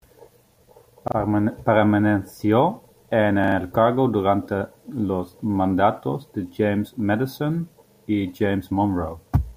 Permaneció en el cargo durante los mandatos de James Madison y James Monroe.